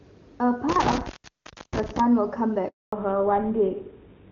a part son will come back her one day